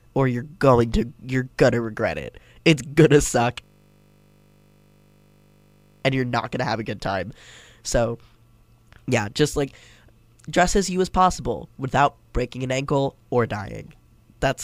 or you're going to you're gonna regret it. It's gonna suck and you're not gonna have a good time. So yeah, just like dress as you as possible without breaking an ankle or dying that's